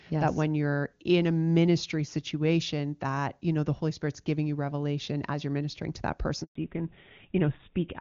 Yes. That when you're in a ministry situation that, you know, the Holy Spirit's giving you revelation as you're ministering to that person. So you can, you know, speak